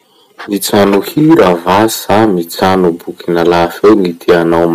Mitsano hira sa mitsano boky nalà feo gny tianao